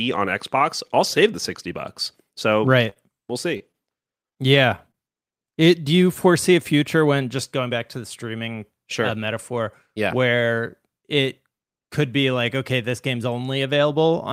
on Xbox, I'll save the 60 bucks. So Right. We'll see. Yeah. It, do you foresee a future when just going back to the streaming sure. uh, metaphor yeah. where it could be like okay, this game's only available on